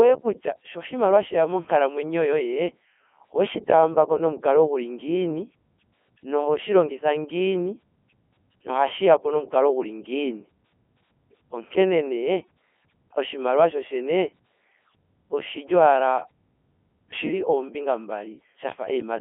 kutya sho oshimaliwa sheya monkalamwenyo yoye. oweshi taambako nomukalo guni ngiini. na ohoshi longitha ngiini. nohashi ya po nomukalo guli ngiini. Onkene nee oshimaliwa shoshene oshili owala oshili oombinga mbali shafa eimatulo